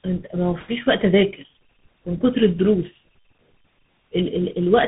أنت- ما فيش وقت أذاكر من كتر الدروس ال... ال... الوقت